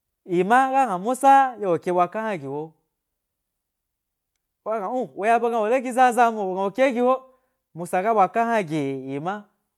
Emma ga gna musa dye wo ke bwa ka hna giwo, woga gna umm, woya be hna wolo gi zaza mwo wo gna wo ke giwo musa ga ɓwaka hna yi emma,